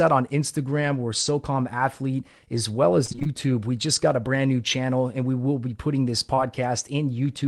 out on Instagram. We're SOCOM Athlete, as well as YouTube. We just got a brand new channel, and we will be putting this podcast in YouTube